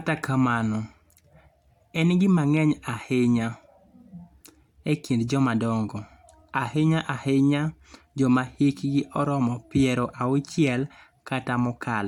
Kata kamano, en gima ng�eny ahinya e kind jomadongo, ahinya-ahinya joma hikgi oromo 60 kata mokalo.